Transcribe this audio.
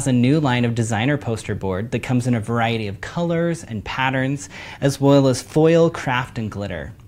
a new line of designer poster board that comes in a variety of colors and patterns, as well as foil, craft, and glitter.